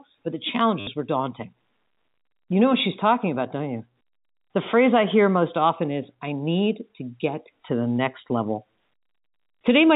but the challenges were daunting. You know what she's talking about, don't you? The phrase I hear most often is I need to get to the next level. Today, my